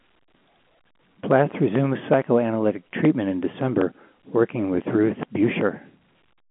Plath resumed psychoanalytic treatment in December, working with Ruth Beuscher.